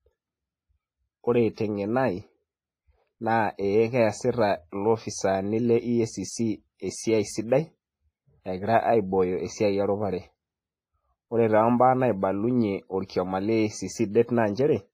Ore teng'eno ai, naa ee keasita ilopisaani le EACC esiai sidai, egira aibooyo esiai eropare. Ore tombaa naibalunye orkioma le EACC det na njere,